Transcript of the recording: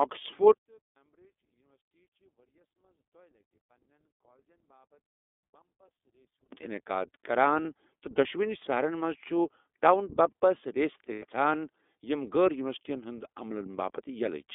Oxford تہٕ Cambridge یونیورسٹیہِ چھِ ؤریَس منٛز دوٚیہِ لَٹہِ پنِنٮ۪ن کالجَن باپتھ بمپس رٕیسہِ ہُنٛد انعقاد کران، تہٕ دۄشوٕنی شَہرَن منٛز چھِ ٹاؤن بمپس رٕیسیں تہِ گژھَان، یِمۍ غٲر یوٗنیورسٹیَن ہٕنٛدِ عملَن باپتھ یَلے چھِ